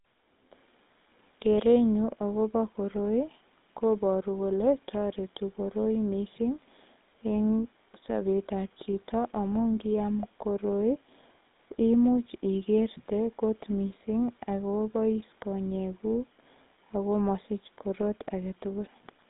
Kerenyu agobo koroi koboru kole toreti koroi mising eng sobetab chito amu ngiam koroi imuch igerte kot mising agobois konyekuk ago mosich korot age tugul.